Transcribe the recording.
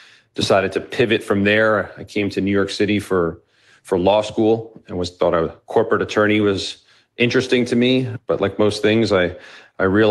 decided to pivot from there. I came to New York City for for law school and was thought a corporate attorney was interesting to me. But like most things, I I